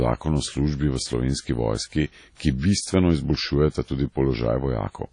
zakon o službi v slovenski vojski, ki bistveno izboljšujeta tudi položaj vojakov.